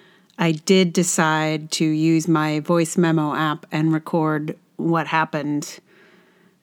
I did decide to use my voice memo app and record what happened